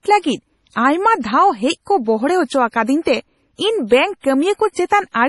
ᱞᱟᱹᱜᱤᱫ ᱟᱭᱢᱟ ᱫᱷᱟᱣ ᱦᱮᱡ ᱠᱚ ᱵᱚᱲᱦᱮ ᱦᱚᱪᱚ ᱟᱠᱟᱫᱤᱧᱛᱮ ᱤᱧ ᱵᱮᱝᱠ ᱠᱟᱢᱤᱭᱟᱹ ᱠᱚ ᱪᱮᱛᱟᱱ